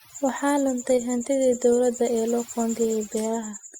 Waxaa luntay hantidii dowladda ee loo qoondeeyay beeraha.